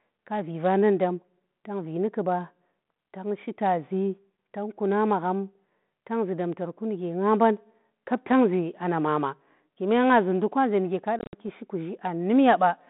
kaa vi vaden dam, tang vi nu kuba tang shi taazi, tang kuna magham tang zu damtar ku nuge nga mban kap tang ze anna mana, kume nga zun nduke nje nuga ka duma ki shi kuzhi aa num ya ba